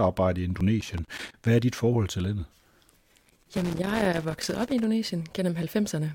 feltarbejde i Indonesien. Hvad er dit forhold til landet? Jamen, jeg er vokset op i Indonesien gennem 90'erne.